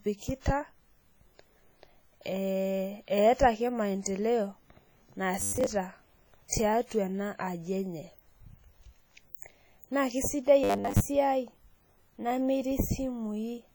epikita eeta ke maendeleo naasita tiatua enaaji enye nakesidai enasiai namiri simui